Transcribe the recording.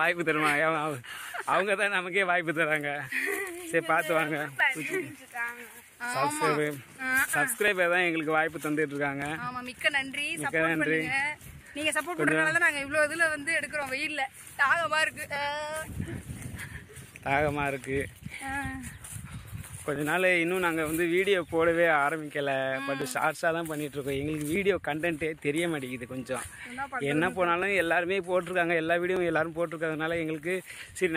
வாய்ப்பு தருமா அவங்க தான் நமக்கே வாய்ப்பு தராங்க சரி பார்த்து வாங்க சப்ஸ்கிரைபர் சப்ஸ்கிரைபர் தான் எங்களுக்கு வாய்ப்பு தந்துட்டு இருக்காங்க ஆமாம் மிக்க நன்றி மிக்க நன்றி நீங்கள் சப்போர்ட் பண்ணுறதுனால தான் நாங்கள் இவ்வளோ இதில் வந்து எடுக்கிறோம் வெயிலில் தாகமாக இருக்குது தாகமாக இருக்குது கொஞ்ச நாள் இன்னும் நாங்கள் வந்து வீடியோ போடவே ஆரம்பிக்கலை பட் ஷார்ட்ஸாக தான் பண்ணிகிட்ருக்கோம் எங்களுக்கு வீடியோ கண்டென்ட்டே தெரிய மாட்டேங்குது கொஞ்சம் என்ன போனாலும் எல்லாருமே போட்டிருக்காங்க எல்லா வீடியோவும் எல்லோரும் போட்டிருக்கறதுனால எங்களுக்கு சரி